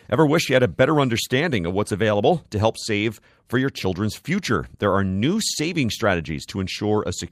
Ever wish you had a better understanding of what's available to help save for your children's future? There are new saving strategies to ensure a